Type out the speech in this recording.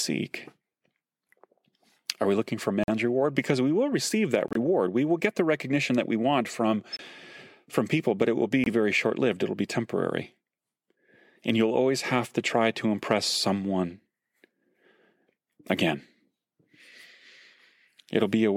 seek? Are we looking for man's reward? Because we will receive that reward. We will get the recognition that we want from, from people, but it will be very short lived. It'll be temporary. And you'll always have to try to impress someone again. It'll be a